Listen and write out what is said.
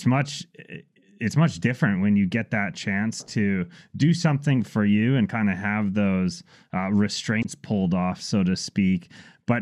much it's much different when you get that chance to do something for you and kind of have those uh, restraints pulled off, so to speak. But